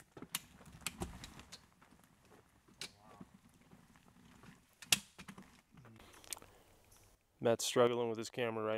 Mm-hmm. Matt's struggling with his camera right